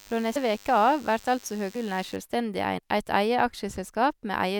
Frå neste veke av vert altså høgskulen ei sjølvstendig eit eige aksjeselskap med eige